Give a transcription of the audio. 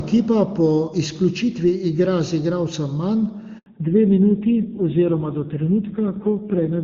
ekipa po izključitvi igra z igralcem manj dve minuti oziroma do trenutka, ko prejme